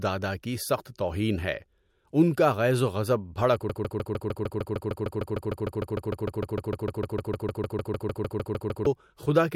دادا کی سخت توہین ہے۔ ان کا غیظ و غضب بھڑک خدا